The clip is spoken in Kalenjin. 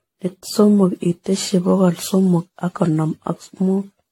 Iit somok iteshi bogolmsomok ak gonom ak mut